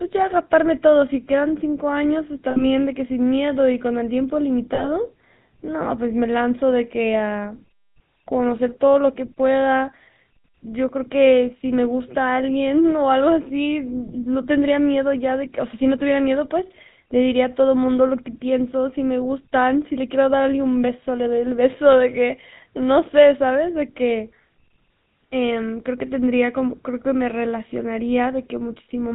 pues ya gastarme todo, si quedan cinco años, pues también de que sin miedo y con el tiempo limitado, no, pues me lanzo de que a conocer todo lo que pueda yo creo que si me gusta alguien o algo así, no tendría miedo ya de que, o sea, si no tuviera miedo, pues le diría a todo mundo lo que pienso, si me gustan, si le quiero darle un beso, le doy el beso de que, no sé, ¿sabes? De que em, creo que tendría como, creo que me relacionaría de que muchísimo